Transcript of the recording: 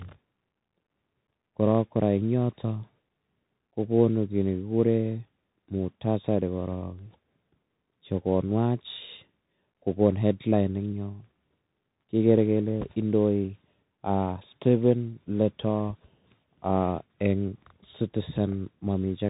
Korok kora eng' yotok ko konu ki ne kikure mukhtasari korok chu konwach, ko kon headline en yo kekere kole indoi Stephen Letoo eng' Citizen amami chi